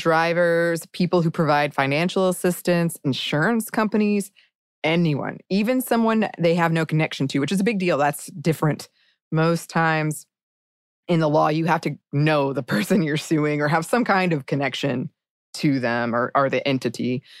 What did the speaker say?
drivers, people who provide financial assistance, insurance companies, anyone, even someone they have no connection to, which is a big deal. That's different. Most times in the law, you have to know the person you're suing or have some kind of connection to them or, or the entity.